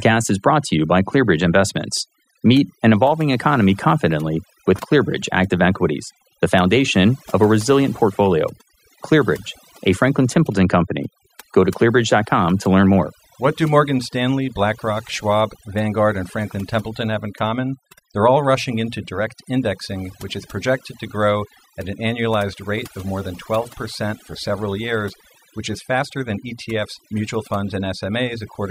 podcast is brought to you by ClearBridge Investments. Meet an evolving economy confidently with ClearBridge Active Equities, the foundation of a resilient portfolio. ClearBridge, a Franklin Templeton company. Go to clearbridge.com to learn more. What do Morgan Stanley, BlackRock, Schwab, Vanguard, and Franklin Templeton have in common? They're all rushing into direct indexing, which is projected to grow at an annualized rate of more than 12% for several years which is faster than ETFs, mutual funds, and SMAs, according